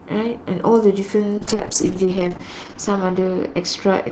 right and all the different types if they have some other extra